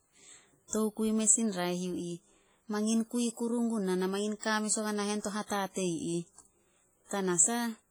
Tokui mes in raeh yu ih. Mangin kui kuru guna, na mangin ka mes ogua to hatatei i ih. Tanasah,